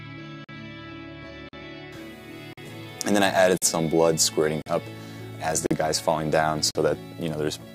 And then I added some blood squirting up as the guy's falling down so that, you know, there's